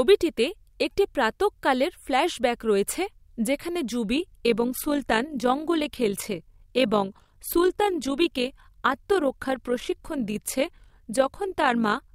ছবিটিতে একটি প্রাতঃকালের ফ্ল্যাশব্যাক রয়েছে যেখানে যুবি এবং সুলতান জঙ্গলে খেলছে এবং সুলতান যুবিকে আত্মরক্ষার প্রশিক্ষণ দিচ্ছে যখন তার মা,